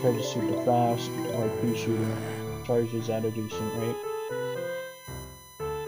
charges super fast, or pea shooter charges at a decent rate.